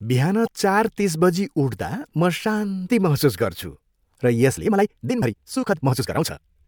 बिहान चार तिस बजी उठ्दा म शान्ति महसुस गर्छु र यसले मलाई दिनभरि सुखद महसुस गराउँछ।